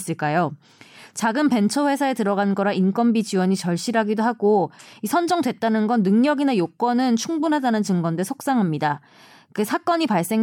있을까요? 작은 벤처 회사에 들어간 거라 인건비 지원이 절실하기도 하고 선정됐다는 건 능력이나 요건은 충분하다는 증거인데 속상합니다. 그 사건이 발생된